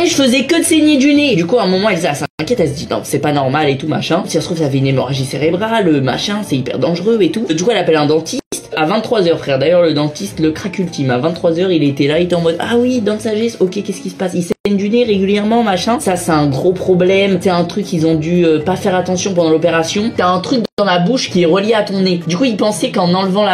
je faisais que de saigner du nez. Du coup à elle Elsa s'inquiète, elle se dit non, c'est pas normal et tout, machin. Si ça se trouve, ça fait une hémorragie cérébrale, machin, c'est hyper dangereux et tout. Du coup, elle appelle un dentiste à 23h, frère. D'ailleurs, le dentiste, le crack ultime, à 23h, il était là, il était en mode ah oui, dent de sagesse, ok, qu'est-ce qui se passe Il saigne du nez régulièrement, machin. Ça, c'est un gros problème. C'est un truc, ils ont dû euh, pas faire attention pendant l'opération. T'as un truc dans la bouche qui est relié à ton nez. Du coup, il pensait qu'en enlevant la